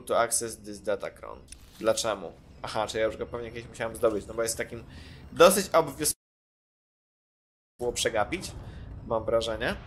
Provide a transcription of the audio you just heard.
to access this datacron. Dlaczego? Aha, czy ja już go pewnie kiedyś musiałem zdobyć, no bo jest w takim dosyć obvious było przegapić mam wrażenie.